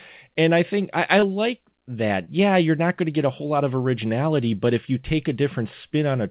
and I think I, I like that. Yeah, you're not going to get a whole lot of originality, but if you take a different spin on a